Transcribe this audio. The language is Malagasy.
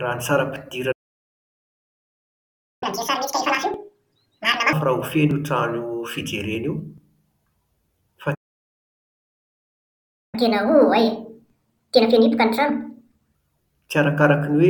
raha saram-pidirana mijery sarimihetsika efa lafo io, marina mafy raha ho feno io trano fijerena io! Fa tena Oayeee! Tena feno hipoka ny trano. Tsy arakaraky ny hoe